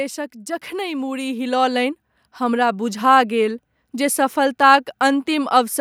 निर्देशक जखनहि मूड़ी हिलौलनि, हमरा बुझा गेल जे सफलताक अन्तिम अवसर